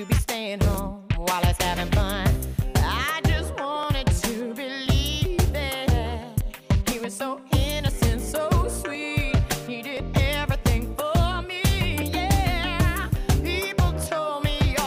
be staying home while it's having fun I just wanted to